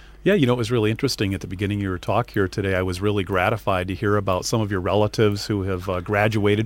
Yeah, you know, it was really interesting at the beginning of your talk here today. I was really gratified to hear about some of your relatives who have uh, graduated